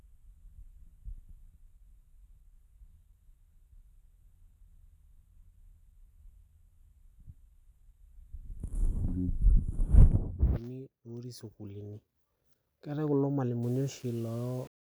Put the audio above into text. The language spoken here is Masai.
Keetai kulo mwalimuni oshi looidip campuses aasioki